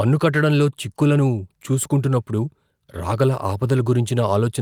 పన్నుకట్టటంలో చిక్కులను చూసుకుంటున్నప్పుడు రాగల ఆపదల గురించిన ఆలోచన